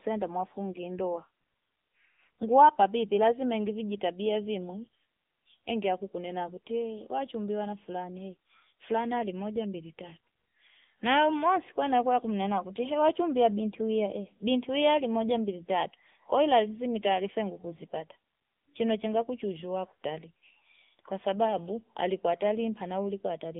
kusenda mwafungi indowa. Ngu wapa bibi lazime ngivijitabia vimu. Engia kukunena kutee, wachumbia wana fulani. Fulana li moja mbili tatu. Na monsi kwena kuneena kutee, wachumbia bintuia. Bintuia li moja mbili tatu. Koi lazimi tarifengu kuzipata. Chino chinga kuchujua kutarifu. Kwa sababu alikuwa atalimpa na ulikuwa